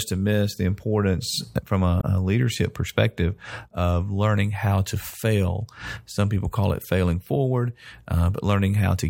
us to miss the importance from a, a leadership perspective of learning how to fail. Some people call it failing forward, uh, but learning how to